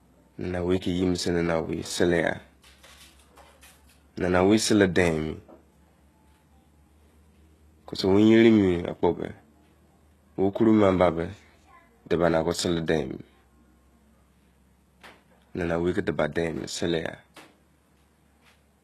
mene nana owoo ke ye bo si, sele ya nana owui sele den, hu oush yana enaibe gba gbomi gberi